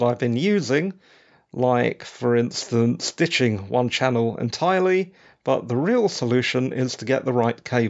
I've been using, like, for instance, stitching one channel entirely, but the real solution is to get the right